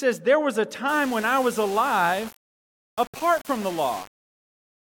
says, there was a time when I was alive apart from the law.